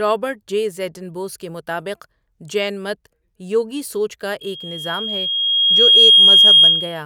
Robert J Zydenbos کے مطابق جین مت یوگی سوچ کا ایک نظام ہے جو ایک مذہب بن گیا۔